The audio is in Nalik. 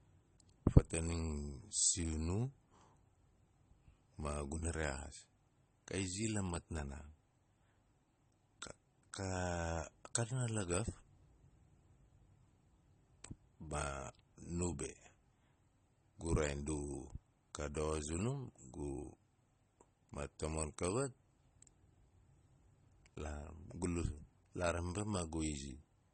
fataning sinum ma dina rexaas. Ka izi la mitna laanga ka- ka, kana lagaf, ma nu be, gu raain du, ka doxo zunum, gu, ma tamen kawat, laaram, gu- lu- laaram be ma gu izi.